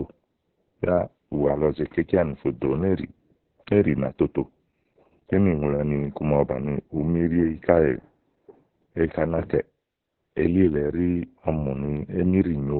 nìlɔ ɖini ùwà lɔ zèe kè íkeanì fò dò néè ɖìì. néè ɖì nà toto ké nì iku màa ɔwɔ bàni, ùú míɖiéyi káèè éyi ká ná kɛ̀ɛ̀. elí èle ɔmi mù ni émíɖí nyòo